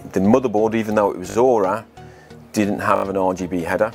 the motherboard, even though it was Aura, didn't have an RGB header.